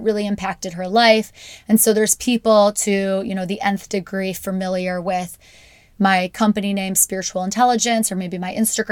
really impacted her life and so there's people to you know the nth degree familiar with my company name spiritual intelligence or maybe my instagram